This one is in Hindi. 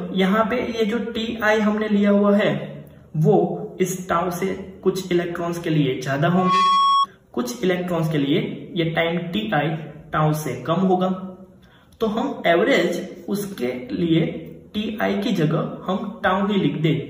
यहाँ पे ये जो टी आई हमने लिया हुआ है वो इस टाउ से कुछ इलेक्ट्रॉन्स के लिए ज्यादा होंगे कुछ इलेक्ट्रॉन्स के लिए ये टाइम टी आई टाउ से कम होगा तो हम एवरेज उसके लिए टी आई की जगह हम टाउ ही लिख दे